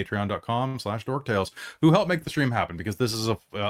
patreon.com slash dorktales who help make the stream happen because this is a, a